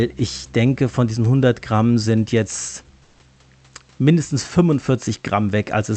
ich denke, von diesen 100 Gramm sind jetzt mindestens 45 Gramm weg. Also